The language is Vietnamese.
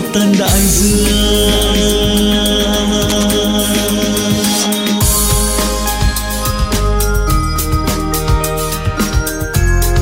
tân đại dương